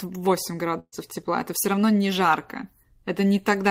8 градусов тепла, это все равно не жарко. Это не тогда,